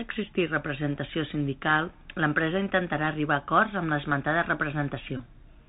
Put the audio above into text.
d'existir representació sindical, l'empresa intentarà arribar a acords amb l'esmentada representació.